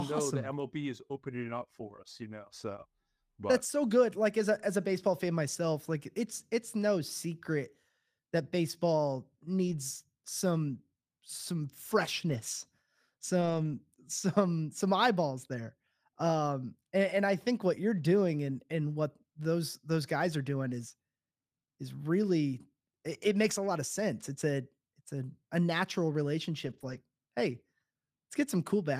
awesome. know that MLB is opening it up for us, you know. So but. That's so good. Like as a as a baseball fan myself, like it's it's no secret that baseball needs some some freshness, some some some eyeballs there. Um, and, and I think what you're doing and and what those those guys are doing is is really it, it makes a lot of sense. It's a it's a, a natural relationship. Like, hey, let's get some cool bats